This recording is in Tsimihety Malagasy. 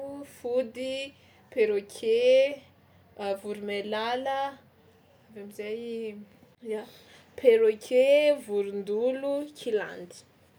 fody, perroquet, voromailala; avy eo am'zay, ia, perroquet, vorondolo, kilandy.